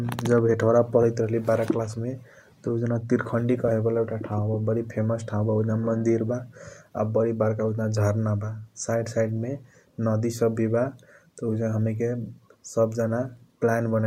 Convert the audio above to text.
जब हेटाउदा पढ़ाइट राहली बार क्लास मे त उजना त्रिकंडी कहे वाला एउटा ठाऊ बा । बारी फेमस ठाऊ बा उजना मंदिर बा आ बारी बरका उजन झारना बा साइड साइड मे उजान नदी सब वी बा त उआजन हमैके सब जाना प्लान